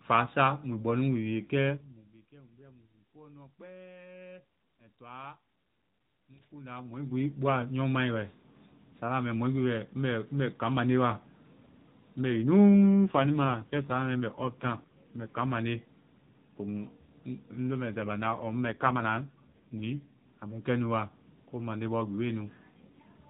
fáasa. Mua bɔe nu mui be kɛ. Mui beya musukonuɔ kpɛɛ ai toaɔ mu kumda. Mɔɛ gbi bɔa nyɔmai wɛ. Sáana mɛ mɔ gbi bɛ ŋ bɛ, ŋ bɛ kaŋ mande wa. Ŋ bɛ wi nuu fanima wa. Kɛ sáana mɛ, ŋ bɛ uptown. Mɛ kaŋ mande. Komu ŋ-ŋ leŋmɛsɛ bandáa ɔɔ mbɛ kaama na ni, a mu kɛ nu wa. Komannde bɔ gbi be nu.